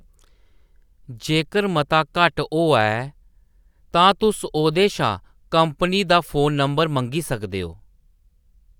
जेकर मता घट्ट होआ ऐ, तां तुस ओह्‌‌‌दे शा कंपनी दा फोन नंबर मंगी सकदे ओ।